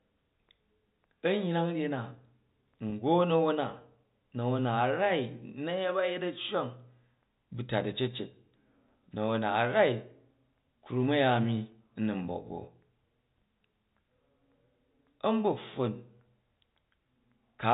a̱n prang ryen na n goo na̱won na na̱won na a̱ rai, nyai ba ye a̱cembang ba̱ tat a̱cecet, na̱won na a rai, krum aya am n nun ba go. Ambapffon kwa